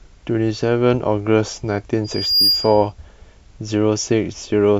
twenty seven August nineteen sixty four zero six zero